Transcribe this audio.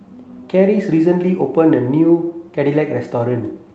Clarice recently opened a new Chigenabe restaurant